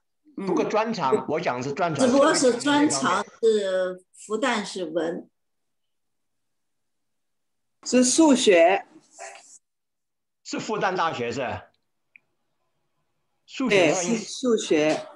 不过专长，我讲是专长。只不过是专长是复旦是文，是数学，是复旦大学是数学。是数学。